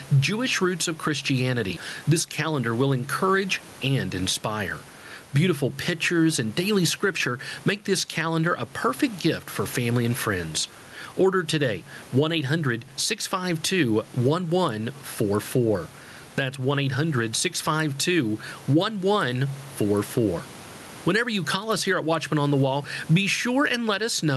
Jewish Roots of Christianity. This calendar will encourage and inspire. Beautiful pictures and daily scripture make this calendar a perfect gift for family and friends. Order today 1 800 652 1144. That's 1 800 652 1144. Whenever you call us here at Watchman on the Wall, be sure and let us know